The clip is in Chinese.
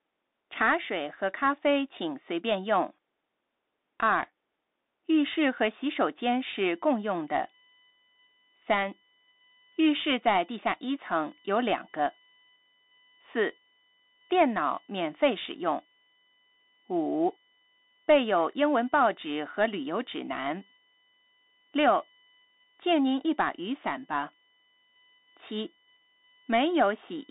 茶水和咖啡请随便用。二、浴室和洗手间是共用的。三、浴室在地下一层，有两个。四、电脑免费使用。五、备有英文报纸和旅游指南。六、借您一把雨伞吧。七、没有洗